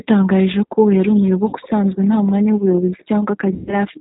yadutangarije ko uwo yari umuyoboke usanzwe na ntamwanya w’ubuyobozi cyangwa akazi